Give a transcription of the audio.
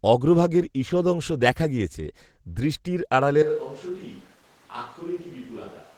অগ্রভাগের ঈষদংশ দেখা গিয়াছে, দৃষ্টির আড়ালের অংশটি আক্ষরিকই বিপুলাকার